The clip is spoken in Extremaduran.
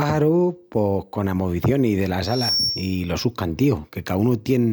páxarus pos conas movicionis delas alas i los sus cantíus, que caúnu tien